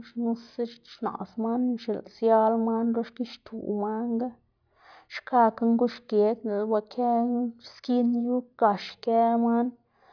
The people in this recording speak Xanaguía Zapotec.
xnusa xnaꞌs man mxil lëꞌ siala man lo xgixtuꞌ manga, xkakga nguxgeg dele ba kë skin yu gax kë man,